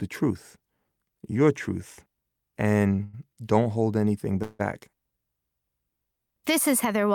the truth your truth and don't hold anything back. This is Heather